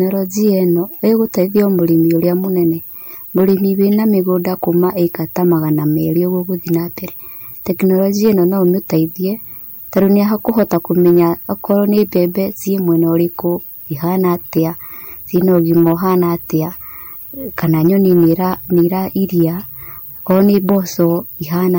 tekinoronjia ĩno ĩgũteithia o mũrĩmi ũrĩa mũnene, mũrĩmi wĩna mĩgũnda kũma acre ta magana merĩ ũguo gũthiĩ na mbere. Tekinoronjia ĩno no ũmeteithie tondũ nĩ akũhota kũmenya okorwo nĩ mbembe ciĩmwena ũrĩkũ, ihana atĩa, ciĩna ũgima ũhana atĩa kana nyoni nĩ irairia korwo nĩ mboco ihana